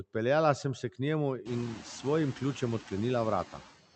Odpeljala sem se k njemu in s svojim ključem odklenila vrata.